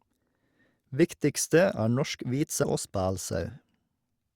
Viktigste er Norsk hvit sau og Spælsau.